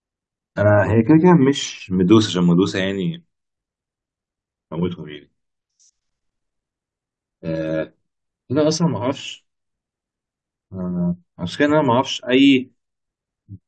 انا هي كده كده مش مدوسه عشان مدوسه يعني موتهم يعني آه انا اصلا ما اعرفش آه عشان كده انا ما اعرفش اي